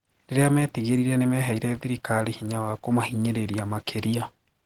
Riria metigerire nimeheire thirikari hinya wa kumahinyiriria makiria."